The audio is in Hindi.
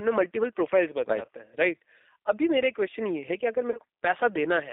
में मल्टीपल प्रोफाइल्स बन जाते हैं राइट अभी मेरे क्वेश्चन ये है कि अगर को पैसा देना